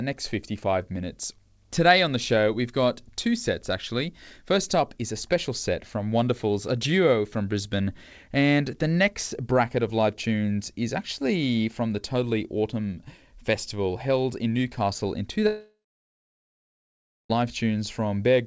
next 55 minutes. Today on the show, we've got two sets actually. First up is a special set from Wonderfuls, a duo from Brisbane, and the next bracket of live tunes is actually from the Totally Autumn Festival held in Newcastle in 2011, live tunes from Bare